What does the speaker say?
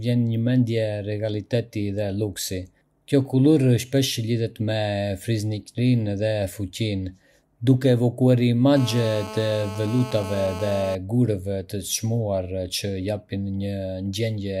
vjen në mendje regaliteti dhe luksi. Kjo kulur shpesh lidhet me fisnikërinë dhe fuqinë, duke evokuar imazhe të vellutave dhe gurëve të çmuar që japin një ndjenjë